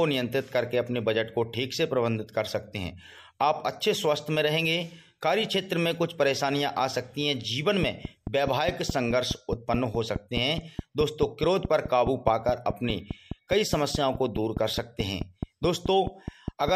नियंत्रित करके अपने बजट को ठीक से प्रबंधित कर सकते हैं आप अच्छे स्वास्थ्य में रहेंगे कार्य क्षेत्र में कुछ परेशानियां आ सकती हैं जीवन में वैवाहिक संघर्ष उत्पन्न हो सकते हैं दोस्तों क्रोध पर काबू पाकर अपनी कई समस्याओं को दूर कर सकते हैं दोस्तों अगर